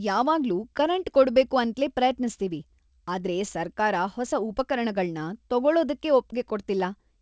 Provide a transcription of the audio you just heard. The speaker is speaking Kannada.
ಯಾವಾಗ್ಲೂ ಕರೆಂಟ್ ಕೊಡ್ಬೇಕು ಅಂತ್ಲೇ ಪ್ರಯತ್ನಿಸ್ತೀವಿ, ಆದ್ರೆ ಸರ್ಕಾರ ಹೊಸ ಉಪಕರಣಗಳ್ನ ತೊಗೊಳೋದಕ್ಕೆ ಒಪ್ಗೆ ಕೊಡ್ತಿಲ್ಲ,